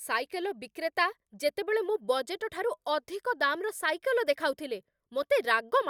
cycle ବିକ୍ରେତା ଯେତେବେଳେ ମୋ ବଜେଟ୍‌ଟାରୁ ଅଧିକ ଦାମ୍‌ର ସାଇକେଲ ଦେଖାଉଥିଲେ, ମୋତେ ରାଗ